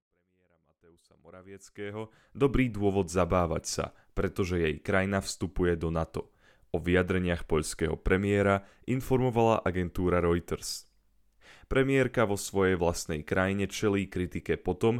premiéra Mateusa Moravieckého dobrý dôvod zabávať sa – pretože jej krajina vstupuje do NATO. O vyjadreniach poľského premiéra informovala agentúra Reuters. Premiérka vo svojej vlastnej krajine čelí kritike potom,